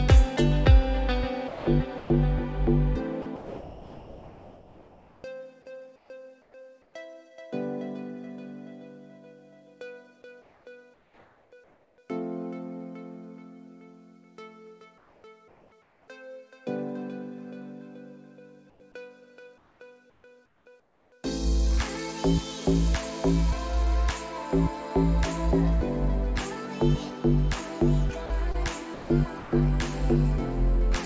Thank you.